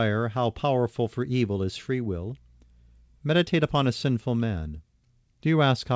inquire how powerful for evil is free will? Meditate upon a sinful man. Do you ask how